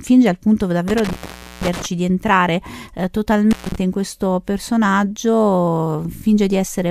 finge al punto davvero di entrare eh, totalmente in questo personaggio, finge di essere